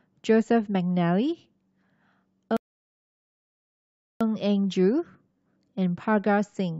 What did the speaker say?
Joseph McNally Eng Yin Joo and Parga Singh